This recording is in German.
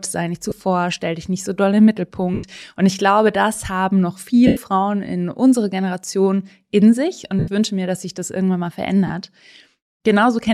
sei nicht zu vor, stell dich nicht so doll im Mittelpunkt. Und ich glaube, das haben noch viele Frauen in unserer Generation in sich. Und wünsche mir, dass sich das irgendwann mal verändert. Genauso kenne